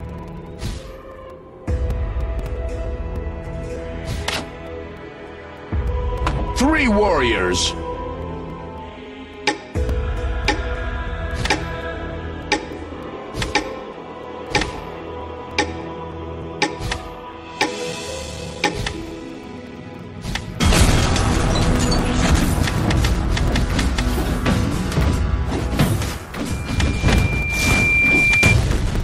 Three warriors.